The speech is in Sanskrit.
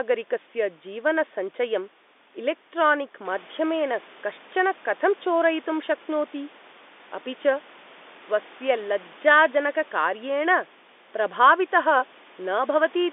जीवनसञ्चयं इलेक्ट्रानिक्माध्यमेन कश्चन कथं चोरयितुं शक्नोति, अपि च स्वस्य लज्जाजनककार्येण प्रभावितः न भवतीति